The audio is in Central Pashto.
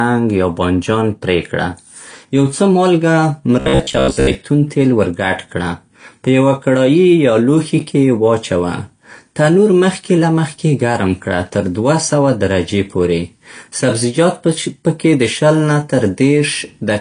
یا بانجان پرې کړه. یو څه مالګه، مرچ، او زیتون تېل ور ګډ کړه. په یوه کړايي یا لوښي کې یې واچوه. تنور مخکې له مخکې ګرم کړه تر دوه سوه درجې پورې. سبزيجات په - پکې د شل نه تر دېرش